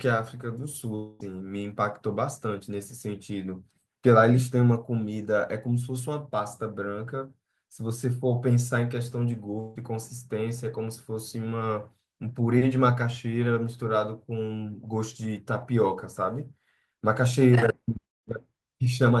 que a África do Sul, me impactou bastante nesse sentido. Porque lá eles têm uma comida, é como se fosse uma pasta branca. Se você for pensar em questão de gosto e consistência, é como se fosse uma, um purê de macaxeira misturado com gosto de tapioca, sabe? Macaxeira, que chama